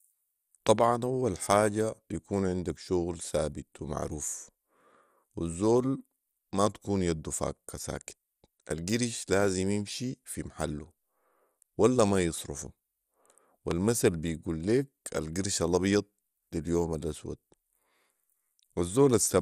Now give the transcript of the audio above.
، طبعا اول حاجه يكون عندك شغل سابت ومعروف والزول ما تكون يده فاكه ساكت ،القرش لازم يمشي في محله ولا ما يصرفه والمثل بيقول ليك القرش الابيض لليوم الاسود ،الزول